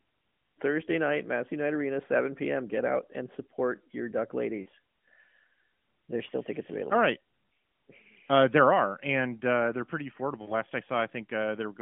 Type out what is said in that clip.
Thursday night, Matthew Knight Arena, 7 p.m. Get out and support your Duck Ladies. There's still tickets available. All right. Uh, there are, and uh, they're pretty affordable. Last I saw, I think uh, they were